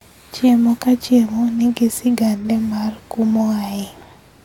Chiemo ka chiemo nigi sigande mar kumoaye